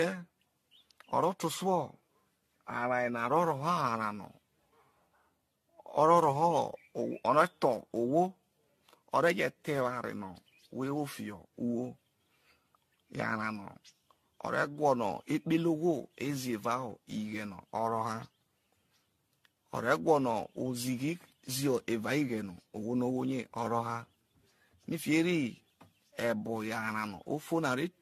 oro ososuo arao na ro woho arao no ro roho o re tho ohwo o re je tho eware whe wo fiho uwou yo arao no o re gwolo ekpehre ohwo zio evao ighe no o wo rie o ro ha fikiere ebo yo arao no u fo no are